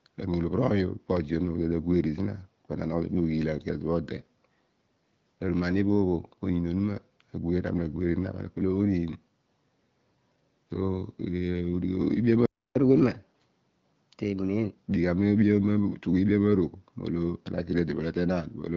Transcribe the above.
aru mo olobhir oiy o pana ta nogho zodi moghiilan kezo bho ode because odi aguery zina. aru ma aniobhobh o po oniin onuma. Na gueri zina pu nagueri zina natein ouiin fugh iibi amarugh lo ana aki tade olema tenaan le